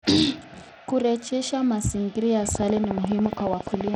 Kurejesha mazingira ya asili ni muhimu kwa wakulima.